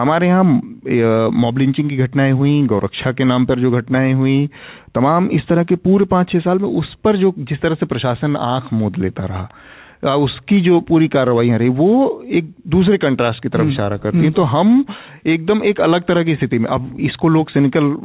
हमारे यहाँ mob lynching की घटनाएं हुई गौरक्षा के नाम पर जो घटनाएं हुई तमाम इस तरह के पूरे पाँच छः साल में उस पर जो जिस तरह से प्रशासन आँख मोद लेता रहा उसकी जो पूरी कार्रवाई रही वो एक दूसरे कंट्रास्ट की तरफ हम्म। इशारा करती हैं हम्म। तो हम एकदम एक अलग तरह की स्थिति में अब इसको लोग सिनिकल